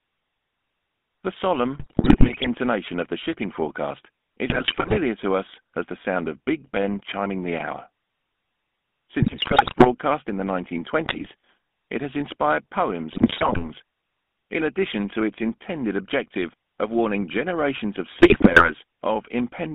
The solemn, rhythmic intonation of the shipping forecast is as familiar to us as the sound of Big Ben chiming the hour. Since its first broadcast in the 1920s, it has inspired poems and songs, in addition to its intended objective of warning generations of seafarers of impending